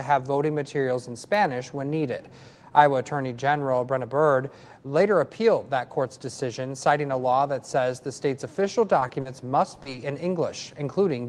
have voting materials in Spanish when needed. Iowa Attorney General Brenna Bird later appealed that court's decision, citing a law that says the state's official documents must be in English, including